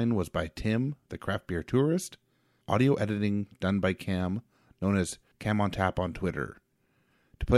was by Tim, the craft beer tourist. Audio editing done by Cam, known as Cam on Tap on Twitter. To play